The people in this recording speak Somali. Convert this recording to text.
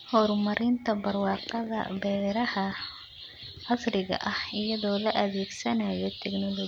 Horumarinta barwaaqada beeraha casriga ah iyadoo la adeegsanayo tignoolajiyada